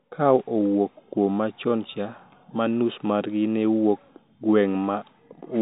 Ka owuok kuom machon cha ma nus margi ne wuok gweng` ma